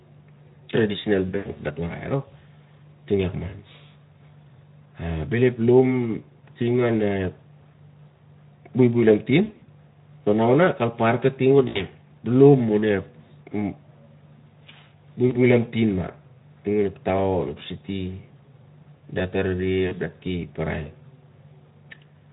Traditional bank, dat warai aro, tingan lakman. Bel ep lom ting onep buibui lamtin. Na ona kal pare kating onep lom onep buibui lamtin, ting on ep ta on o epsity, dat arere ap dat ki parai.